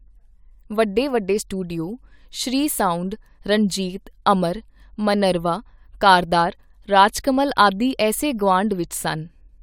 ਵੱਡੇ-ਵੱਡੇ studio, Shree sound, Ranjit, Amar, Minerva, Kardar, Rajkamal ਆਦਿ ਏਸੇ ਗੁਆਂਢ ਵਿਚ ਸਨ.